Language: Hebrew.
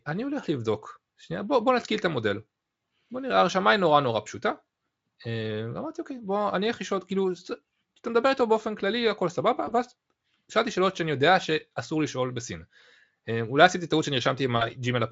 אני הולך לבדוק. שנייה, בוא, בוא נתקיל את המודל. בוא נראה, הרשמה היא נורא נורא פשוטה. אה, אמרתי, אוקיי, בוא, אני איך לשאול, כאילו, אתה מדבר איתו באופן כללי, הכל סבבה, ואז שאלתי שאלות שאני יודע שאסור לשאול בסין. אמ, אולי עשיתי טעות שנרשמתי עם הג'ימל